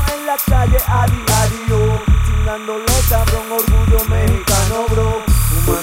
en la calle a diario, chingándole cabrón orgullo mexicano, bro. Fumando